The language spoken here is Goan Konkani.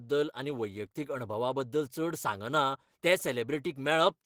बद्दल आनी वैयक्तीक अणभवां बद्दल चड सांगना त्या सॅलेब्रिटीक मेळप